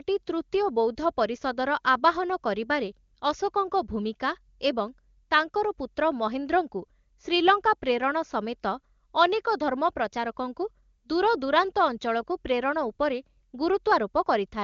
ତୃତୀୟ ବୌଦ୍ଧ ପରିଷଦର ଆବାହନ କରିବାରେ ଅଶୋକଙ୍କ ଭୂମିକା ଏବଂ ତାଙ୍କର ପୁତ୍ର ମହେନ୍ଦ୍ରଙ୍କୁ ଶ୍ରୀଲଙ୍କା ପ୍ରେରଣ ସମେତ ଅନେକ ଧର୍ମ ପ୍ରଚାରକଙ୍କୁ ଦୂରଦୂରାନ୍ତ ଅଞ୍ଚଳକୁ ପ୍ରେରଣ ଉପରେ ଗୁରୁତ୍ୱାରୋପ କରିଥାଏ